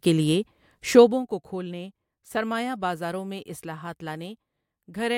کے لیے شعبوں کو کھولنے، سرمایہ بازاروں میں اصلاحات لانے، گھریلو